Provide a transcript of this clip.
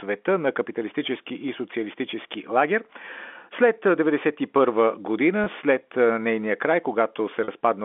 света на капиталистически и социалистически лагер. След 1991 година, след нейния край, когато се разпадна